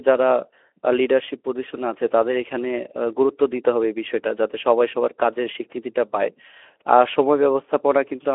যারা লিডারশিপ পজিশনে আছে তাদের এখানে আহ, গুরুত্ব দিতে হবে এই বিষয়টা যাতে সবাই সবার কাজের স্বীকৃতিটা পায় আর সময় ব্যবস্থাপনা কিন্তু